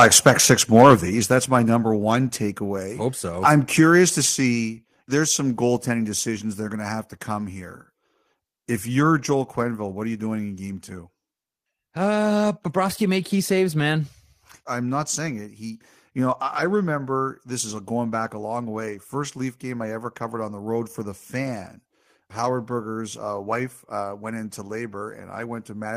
I expect six more of these. That's my number one takeaway. Hope so. I'm curious to see. There's some goaltending decisions that are going to have to come here. If you're Joel Quenneville, what are you doing in game two? Uh, Bobrovsky made key saves, man. I'm not saying it. He you know, I remember this is going back a long way. First Leaf game I ever covered on the road for the fan. Howard Berger's uh, wife uh, went into labor, and I went to Madison